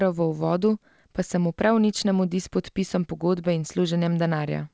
v uvodu, pa se mu prav nič ne mudi s podpisom pogodbe in služenjem denarja.